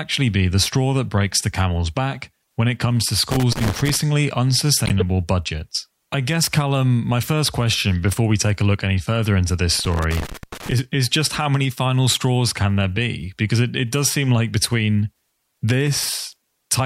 actually be the straw that breaks the camel's back when it comes to schools' increasingly unsustainable budgets. I guess, Callum, my first question before we take a look any further into this story is, is just how many final straws can there be? Because it, it does seem like between this,